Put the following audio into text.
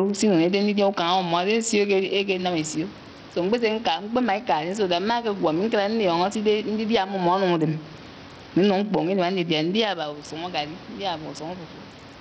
sínuñ íde ñdidia ukañ ammómó, èsio ekenam ísio, so mkpése ñka mkpèma íkádé so dat mmákegwó ámi ñkará ñnioñó sídé ñdidia ammómó anuñ adem. Ámi ñnuñ mkpuñó inuà ñdidia, ñdiaga abà usuñ ágarri, ñdiaga abà usuñ áfufu,